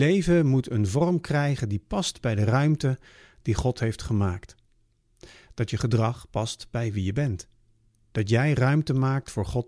leven moet een vorm krijgen die past bij de ruimte die God heeft gemaakt. Dat je gedrag past bij wie je bent. Dat jij ruimte maakt voor God